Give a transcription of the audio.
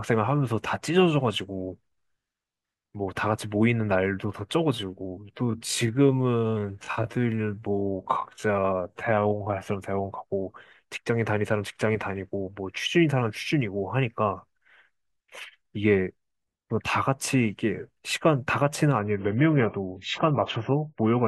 대학생활 하면서 다 찢어져가지고, 뭐, 다 같이 모이는 날도 더 적어지고, 또 지금은 다들 뭐, 각자 대학원 갈 사람 대학원 가고, 직장인 다닐 사람 직장인 다니고, 뭐, 취준인 사람 취준이고 하니까, 이게, 뭐다 같이, 이게, 시간, 다 같이는 아니에요. 몇 명이라도 시간 맞춰서 모여가지고, 뭔가 하러 가기에는